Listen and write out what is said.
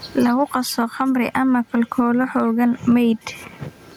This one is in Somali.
Lagu qaso khamri ama aalkolo xooggan (mead).